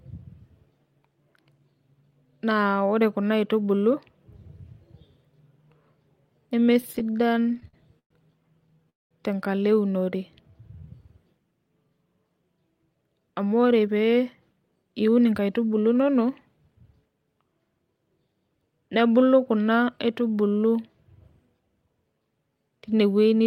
naa ore kuna aitubulu nemesidan tengalo eunore amu ore pee iun kuna aitubulu inonok nebulu kuaitubulu tineweji